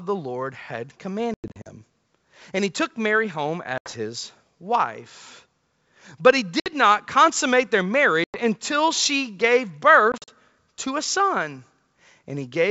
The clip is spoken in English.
the Lord had commanded him. And he took Mary home as his wife. But he did not consummate their marriage until she gave birth to a son, and he gave